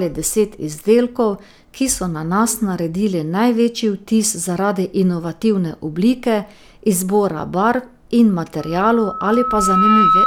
deset izdelkov, ki so na nas naredili največji vtis zaradi inovativne oblike, izbora barv in materialov ali pa zanimive